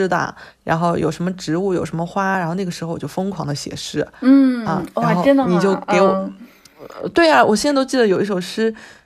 的，然后有什么植物有什么花，然后那个时候我就疯狂的写诗。嗯啊，哇，真的我，对呀，我现在都记得有一首诗，